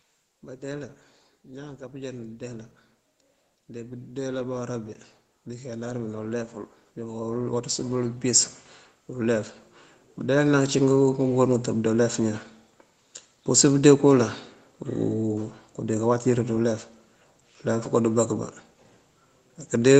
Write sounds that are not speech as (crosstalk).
Báandeela, iñaan akáapënjá núundeela, nëëndee báandeela bawárábí, bí káyándar bí dí uleful, dí bíi káwáţësël bí pëyës ulef. Báandeela ajá ngëëncí ngëëwac ngëtëb dí ulef iñaan. Uusi mëënde kooloŋ (hesitation) dí káawatir dí ulef, undaf koodú báabá báandeela